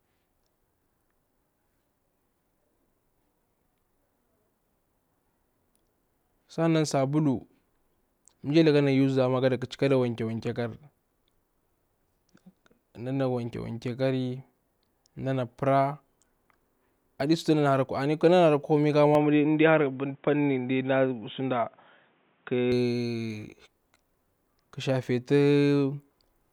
Sanan sabulu mji yarlaka anna use za ra kada wanke wanke, ƙakari, nda wanke wanke kari nda na para, a ɗi su tu ndana hara komai ƙakari akwa panin shatetu